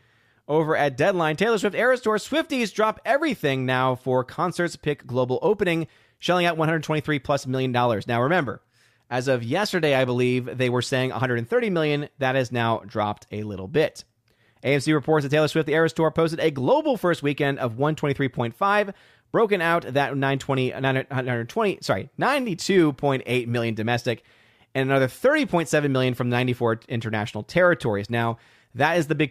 over at Deadline. Taylor Swift Eras Tour. Swifties drop everything now for concerts. Pick global opening, shelling out 123 plus million dollars. Now remember, as of yesterday, I believe they were saying 130 million. That has now dropped a little bit. AMC reports that Taylor Swift the Eras Tour posted a global first weekend of 123.5, broken out that 920, 920 sorry 92.8 million domestic, and another 30.7 million from 94 international territories. Now. That is the big